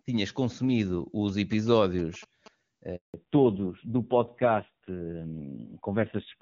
tinhas consumido os episódios uh, todos do podcast um, Conversas